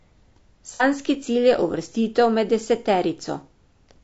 Sanjski cilj je uvrstitev med deseterico.